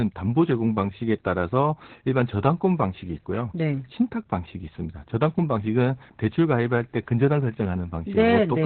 담보 제공 방식에 따라서 일반 저당권 방식이 있고요. 네. 신탁 방식이 있습니다. 저당권 방식은 대출 가입할 때 근저당 설정하는 방식하고 네, 네,